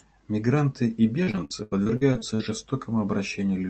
Мигранты и беженцы подвергаются жестокому обращению